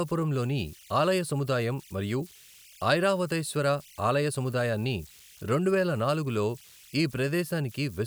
చోళపురం లోని ఆలయ సముదాయం మరియు ఐరావతేశ్వర ఆలయ సముదాయాన్ని రెండువేల నాలుగులో ఈ ప్రదేశానికి